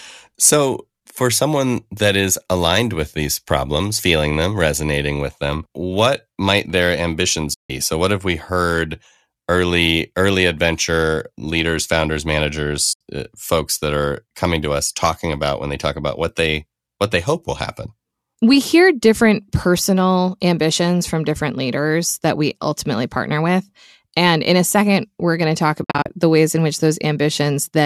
So, for someone that is aligned with these problems, feeling them, resonating with them, what might their ambitions be? So, what have we heard early early adventure leaders, founders, managers, uh, folks that are coming to us talking about when they talk about what they what they hope will happen? we hear different personal ambitions from different leaders that we ultimately partner with. And in a second, we're going to talk about the ways in which those ambitions